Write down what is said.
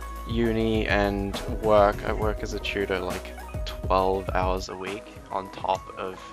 uni and work, I work as a tutor like 12 hours a week on top of,